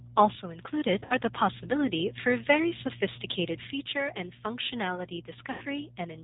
Also included are the possibility for very sophisticated feature and functionality discovery and